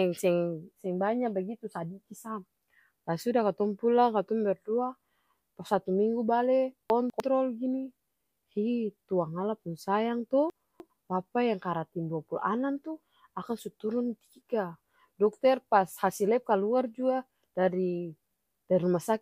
seng-seng seng banya bagitu sadiki sa, lah suda katong pulang, katong berdoa pas satu minggu bale kontrol gini hi tuangalla pung sayang to bapa yang karatin duapul anam to akang su turun tiga, dokter pas hasil lep kaluar jua dari ruma saki